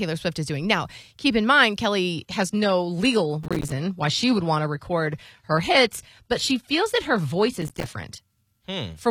Taylor Swift is doing. Now, keep in mind, Kelly has no legal reason why she would want to record her hits, but she feels that her voice is different. Hmm. From